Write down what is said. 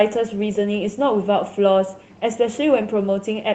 writer's reasoning is not without flaws especially when promoting